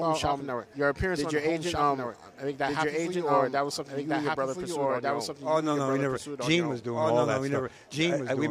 about um, your appearance on Home Shopping Network. Did your agent um, make that happen for you, or that was something you and your brother pursued on your own? Oh no, no, we never. Jean was doing